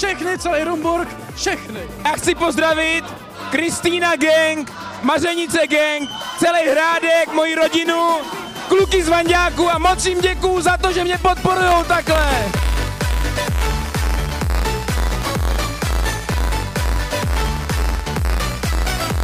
všechny, celý Rumburg, všechny. Já chci pozdravit Kristýna Gang, Mařenice Gang, celý Hrádek, moji rodinu, kluky z Vandáku a moc jim děkuju za to, že mě podporujou takhle.